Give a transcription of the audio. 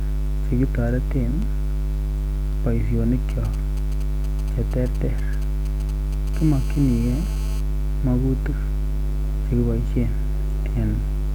Che kitoreten boisionikyok Che terter ki mokyinigei magutik Che kiboisien en